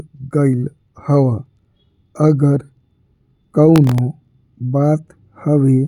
गइल हवा। अगर कऊनो बात हवे